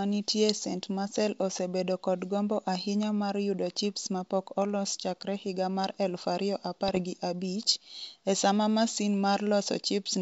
nitie Saint-Marcel osebedo kod gombo ahinya mar yudo chips mapok olos chakre higa mar 2015, e sama masin mar loso chips